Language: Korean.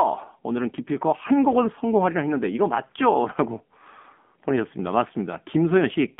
네버 오늘은 기필코 한 곡은 성공하리라 했는데 이거 맞죠? 라고 보내셨습니다. 맞습니다. 김소연 씨,